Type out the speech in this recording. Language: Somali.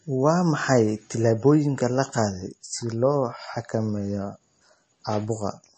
Waa maxay tillaabooyinka la qaaday si loo xakameeyo caabuqa?